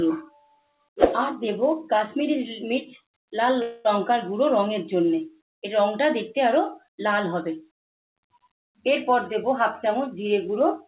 গুঁড়ো আর দেব কাশ্মীরি মির্চ লাল লঙ্কার গুঁড়ো রঙের জন্যে এর রঙটা দেখতে আরও লাল হবে এরপর দেব হাফ চামচ জিরে গুঁড়ো